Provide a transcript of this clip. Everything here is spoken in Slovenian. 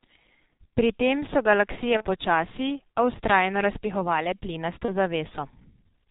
Pri tem so galaksije počasi, a vztrajno razpihovale plinasto zaveso.